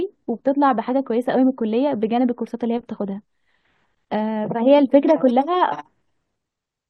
وبتطلع بحاجة كويسة قوي من الكلية بجانب الكورسات اللي هي بتاخدها آه، فهي الفكرة كلها